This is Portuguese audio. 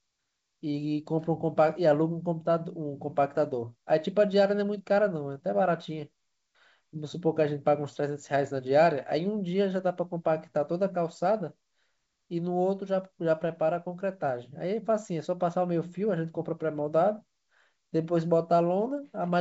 e compra um compa e aluga um computador, um compactador. Aí tipo a diária não é muito cara não, é até baratinha. Vamos supor que a gente paga uns 300 reais na diária, aí um dia já dá para compactar toda a calçada e no outro já, já prepara a concretagem. Aí é facinho, é só passar o meio fio, a gente compra pré-moldado, depois bota a lona, a malha